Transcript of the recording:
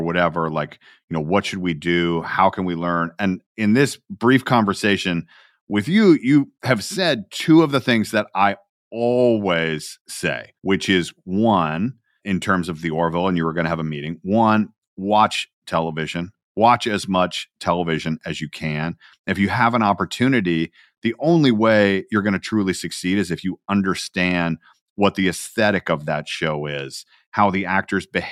whatever, like, you know, what should we do? How can we learn? And in this brief conversation with you, you have said two of the things that I always say, which is one, in terms of the Orville, and you were going to have a meeting, one, watch television watch as much television as you can. If you have an opportunity the only way you're going to truly succeed is if you understand what the aesthetic of that show is, how the actors